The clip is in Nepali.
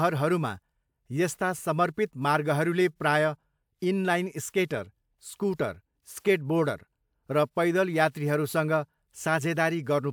सहरहरूमा यस्ता समर्पित मार्गहरूले प्रायः inline skater, scooter, skateboarder र पैदल यात्रीहरूसँग साझेदारी